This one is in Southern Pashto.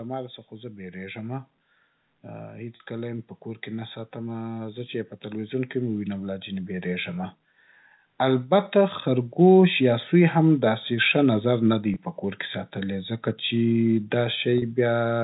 د ماره څه خو زه بېرېږمه. هېڅکله یېم په کور کې نه ساتمه. زه چې يې په تلويزون کېم ووينم لا جنې بېرېږمه. البته خرګوش يا سوی هم داسې ښه نظر نه دی په کور کې ساتل يې. ځکه چې دا شی بیا